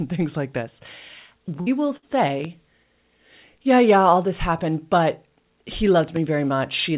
and things like this, we will say, yeah, yeah, all this happened, but he loved me very much. She